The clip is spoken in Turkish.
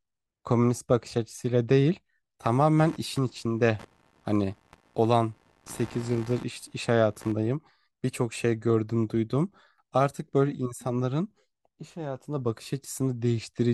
komünist bakış açısıyla değil, tamamen işin içinde hani olan 8 yıldır iş, iş hayatındayım. Birçok şey gördüm, duydum. Artık böyle insanların iş hayatına bakış açısını değiştirecek